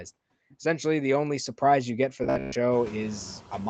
Essentially, the only surprise you get for that show is a